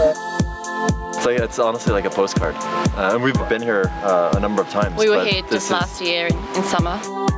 It's like it's honestly like a postcard. Uh, and we've been here uh, a number of times. We were here just last is, year in, in summer.